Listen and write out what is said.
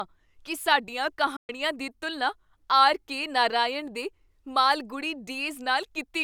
ਕੀ ਸਾਡੀਆਂ ਕਹਾਣੀਆਂ ਦੀ ਤੁਲਨਾ ਆਰ ਕੇ ਨਰਾਇਣ ਦੇ ਮਾਲਗੁੜੀ ਡੇਜ਼ ਨਾਲ ਕੀਤੀ